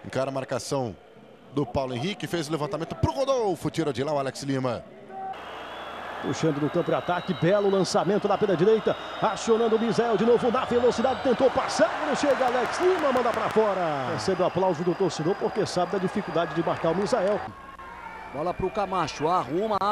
Encara a marcação do Paulo Henrique. Fez o levantamento pro Rodolfo. Tira de lá o Alex Lima. Puxando no campo de ataque, belo lançamento na pela direita, acionando o Misael de novo na velocidade, tentou passar, não chega Alex Lima, manda para fora. Recebe o aplauso do torcedor porque sabe da dificuldade de marcar o Misael. Bola para o Camacho, arruma,